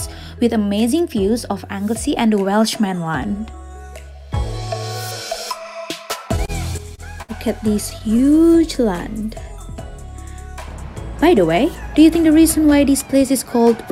with amazing views of Anglesey and the Welsh mainland. Look at this huge land. By the way, do you think the reason why this place is called